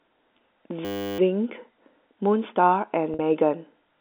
Zinc Moon Star and Megan